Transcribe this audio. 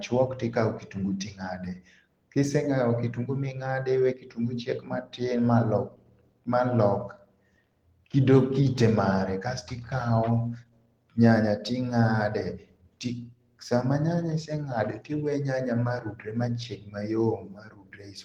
machuok tikawo kutungu ting'ade kiseng'iwo kitungu ming'ade tiwe kitungu chiek matin malok malok kido kite mare kae tikao nyanya ting'ade sama nyanya iseng'ade tiwe nyanya marudre mayom e marudre e